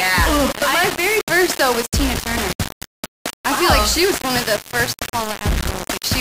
Yeah. Uh, my very first, though, was Tina Turner. I wow. feel like she was one of the first Paula Abduls. Like she